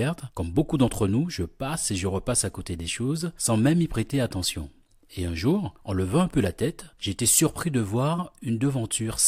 comme beaucoup d'entre nous, je passe et je repasse à côté des choses sans même y prêter attention. Et un jour, en levant un peu la tête, j'étais surpris de voir une devanture